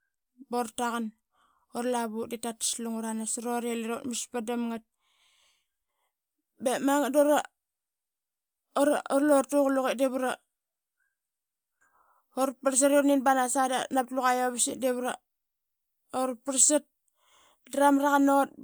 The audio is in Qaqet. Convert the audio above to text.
bura taqan ura lavu ip tatas lungra nasrut i lira utmas ba damngat. Be magat dura ura luqe diip ura prlsat i urnin banasa dap navat luqa uvas i divura ura prlsat. Dra mraqan ut